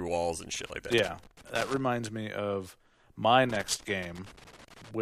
walls and shit like that. Yeah that reminds me of my next game,